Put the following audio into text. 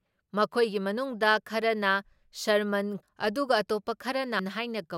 ꯃꯈꯣꯏꯒꯤ ꯃꯅꯨꯡꯗ ꯈꯔꯅ ꯁ꯭ꯔꯃꯟ ꯑꯗꯨꯒ ꯑꯇꯣꯞꯄ ꯈꯔꯅ ꯍꯥꯏꯅ